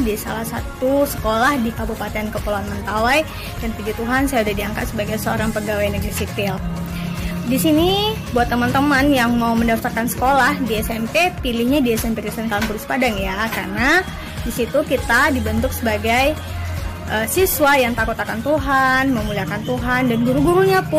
di salah satu sekolah di Kabupaten Kepulauan Mentawai dan puji Tuhan saya udah diangkat sebagai seorang pegawai negeri sipil. Di sini buat teman-teman yang mau mendaftarkan sekolah di SMP, pilihnya di SMP Kristen Kalang Kudus Padang ya karena di situ kita dibentuk sebagai uh, siswa yang takut akan Tuhan, memuliakan Tuhan, dan guru-gurunya